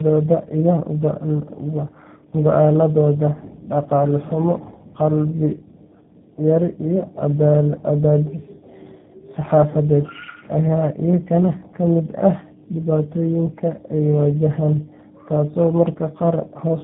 iyo cadaadis, ayaa kamid ah, taas oo hoos